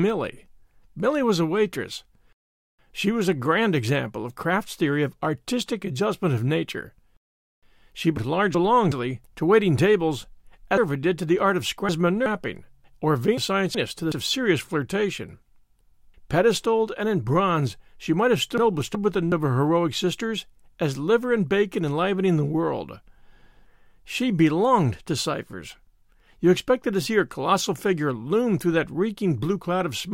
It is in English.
Milly. Milly was a waitress. She was a grand example of Kraft's theory of artistic adjustment of nature. She belonged largely to waiting tables, as Minerva did to the art of scrapping, or Venus to the science of serious flirtation. Pedestaled and in bronze, she might have stood with the noblest of her heroic sisters, as liver and bacon enlivening the world. She belonged to Cypher's. You expected to see her colossal figure loom through that reeking blue cloud of